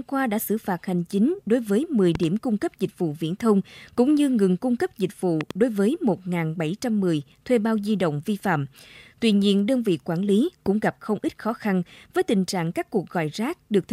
qua đã xử phạt hành chính đối với 10 điểm cung cấp dịch vụ viễn thông cũng như ngừng cung cấp dịch vụ đối với 1.710 thuê bao di động vi phạm. Tuy nhiên, đơn vị quản lý cũng gặp không ít khó khăn với tình trạng các cuộc gọi rác được